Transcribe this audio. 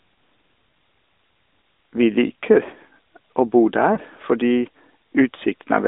Vi liker å bo der fordi utsikten er